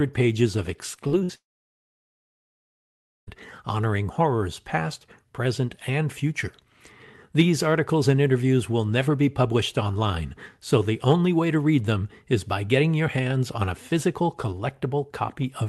pages of exclusive, honoring horrors past, present, and future. These articles and interviews will never be published online, so the only way to read them is by getting your hands on a physical, collectible copy of